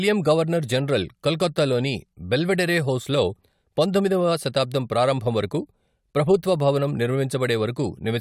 William governor general కలకత్తాలోని Belvedere హౌస్లో పందొమ్మిదవ శతాబ్దం ప్రారంభం వరకు, ప్రభుత్వ భవనం నిర్మించబడే వరకు